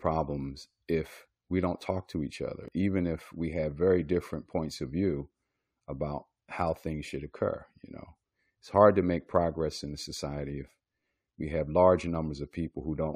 problems if we don't talk to each other, even if we have very different points of view about how things should occur. You know, it's hard to make progress in a society if we have large numbers of people who don't